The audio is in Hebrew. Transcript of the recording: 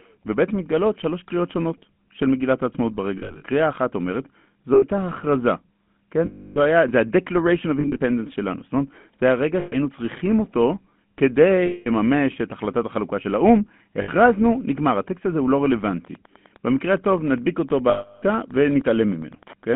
ובעצם מתגלות שלוש קריאות שונות של מגילת העצמאות ברגע הזה. קריאה אחת אומרת, זו הייתה הכרזה, כן? היה, זה ה-Declaration of Independence שלנו. זאת אומרת, זה היה רגע שהיינו צריכים אותו כדי לממש את החלטת החלוקה של האו"ם. הכרזנו, נגמר. הטקסט הזה הוא לא רלוונטי. במקרה הטוב, נדביק אותו בכיתה ונתעלם ממנו, כן?